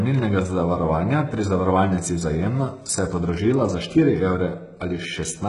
dopolnilnega zavarovanja pri zavarovalnici Vzajemna se je podražila za štiri evre ali šestnajst